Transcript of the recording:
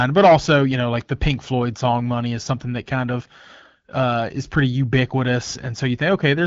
But also, you know, like the Pink Floyd song Money is something that kind of uh, is pretty ubiquitous. And so you think, okay, there's